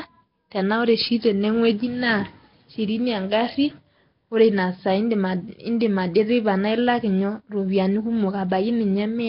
tanaaore oreoshi tenewueji na shirini engari naidim ade teipa nilaj ropiyani kumok abaki ninye mia